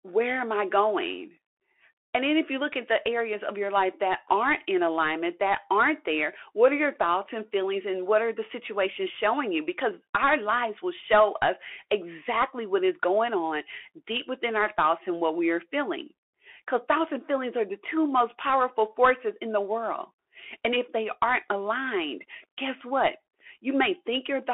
Where am I going? And then if you look at the areas of your life that aren't in alignment, that aren't there, what are your thoughts and feelings and what are the situations showing you? Because our lives will show us exactly what is going on deep within our thoughts and what we are feeling. Because thoughts and feelings are the two most powerful forces in the world. And if they aren't aligned, guess what? You may think your